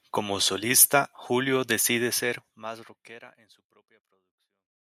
Como solista Julio decide ser más rockera en su propia producción.